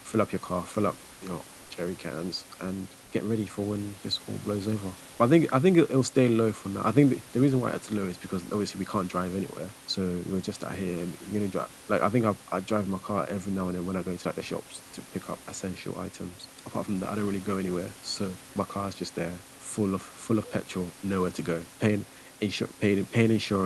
fill up your car, fill up your jerry cans, and get ready for when this all blows over. But I think I think it'll stay low for now. I think the reason why it's low is because obviously we can't drive anywhere, so you're just out here and you only drive. Like I think I, I drive my car every now and then when I go to like the shops to pick up essential items. Apart from that, I don't really go anywhere, so my car's just there, full of full of petrol, nowhere to go. Paying insurance, paying paying insurance.